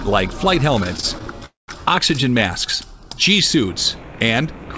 like flight helmets, oxygen masks, G suits, and